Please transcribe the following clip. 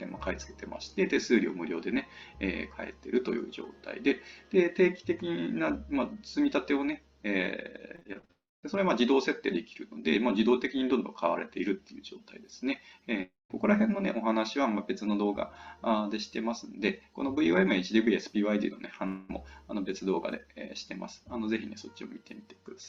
まあ、買い付けてまして、手数料無料でね、えー、買えてるという状態で、で、定期的な、まあ、積み立てをね、えー、やってて、それはま自動設定できるので、まあ、自動的にどんどん買われているっていう状態ですね。えここら辺のね、お話はま別の動画でしてますんで、この VOM、HDV、SPYD のね、話もあの別動画でしてます。あのぜひね、そっちを見てみてくだ